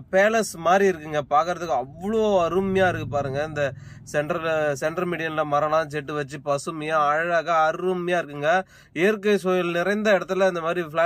palace மாதிரி இருக்குங்க பார்க்கறதுக்கு அவ்வளோ அருமையாக இருக்குது பாருங்க இந்த சென்ட்ரல் சென்ட்ரல் மீடியனில் மரம்லாம் செட்டு வச்சு பசுமையாக அழகாக அருமையாக இருக்குங்க இயற்கை சூழல் நிறைந்த இடத்துல இந்த மாதிரி